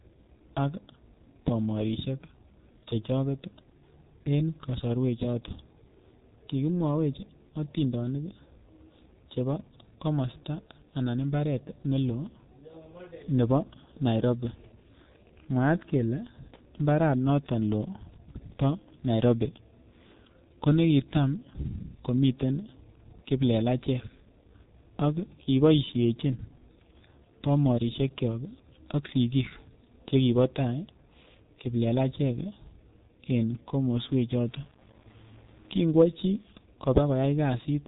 ak bomorishek chechoket en kosorwek chotok kikimwowech atindonik chebo komosta anan imbaret nelo nebo Nairobi mwaat kele mbaranoton lo Nairobi konekitam komiten kiplelachek ak kiboishechin bomorishek cho ak sikiik chekibo tai kiplelachek en komoswek choton kingwo chi kobokoyai kasit